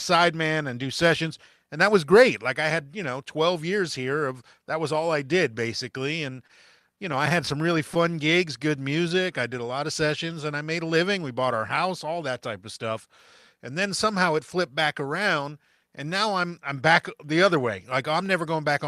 sideman and do sessions and that was great. Like I had, you know, 12 years here of that was all I did basically and you know, I had some really fun gigs, good music. I did a lot of sessions and I made a living. We bought our house, all that type of stuff. And then somehow it flipped back around and now I'm I'm back the other way. Like I'm never going back